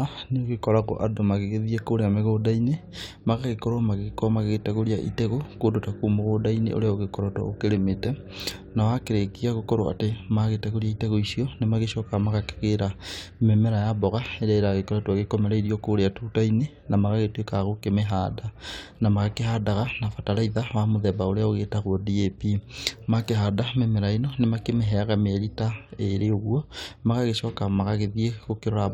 nĩ ũgĩkoragwo andũ magĩgĩthiĩ kũrĩa mĩgũnda-inĩ magagĩkorwo magĩkorwo magĩteguria mategũ kũndũ ta kũu mũgũnda-inĩ ũrĩa ũgĩkoretwo ũrĩmĩte. Na wakĩrĩkia gũkorwo atĩ magĩtegũria itegũ icio nĩ magĩcokaga magakĩgĩra mĩmera ya mboga ĩrĩa ĩragĩkoretwo ĩgĩkomereirio kũu tuta-inĩ na magagĩtuĩka a gũkĩmĩhanda. Na makĩhandaga na bataraitha wa mũthemba ũrĩa ũgĩtagwo DAP makĩhanda mĩmera ĩno, nĩ makĩmĩheaga mĩeri ta ĩrĩ ũguo. Magagĩcoka magagĩthiĩ gũkĩrora